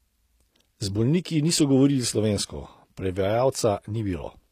Z bolniki niso govorili slovensko, prevajalca ni bilo.